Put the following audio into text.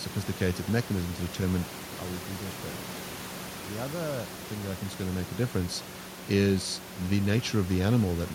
sophisticated mechanism to determine how we do those trade-offs. The other thing that I think is going to make a difference is the nature of the animal that